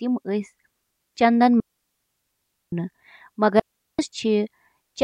روٹی ٹوسٹس منٛز ٹوسٹر چِھ برقی